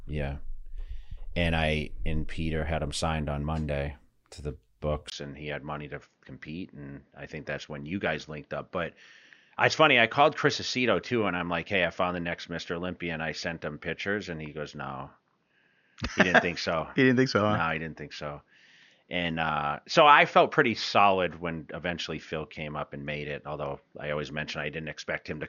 Yeah. And I and Peter had him signed on Monday to the books, and he had money to f- compete, and I think that's when you guys linked up. But it's funny, I called Chris Aceto too, and I'm like, "Hey, I found the next Mr. Olympia," and I sent him pictures, and he goes, "No, he didn't think so. he didn't think so. Huh? No, he didn't think so." And uh, so I felt pretty solid when eventually Phil came up and made it. Although I always mention I didn't expect him to